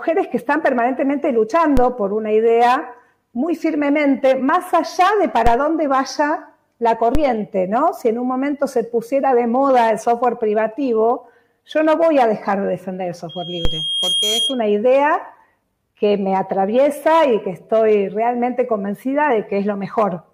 mujeres que están permanentemente luchando por una idea muy firmemente, más allá de para dónde vaya la corriente, ¿no? Si en un momento se pusiera de moda el software privativo, yo no voy a dejar de defender el software libre, porque es una idea que me atraviesa y que estoy realmente convencida de que es lo mejor,